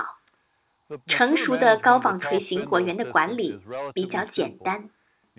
好。成熟的高纺锤形果园的管理比较简单，